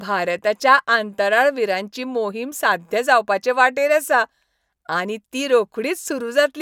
भारताच्या अंतराळवीरांची मोहीम साध्य जावपाचे वाटेर आसा आनी ती रोखडीच सुरू जातली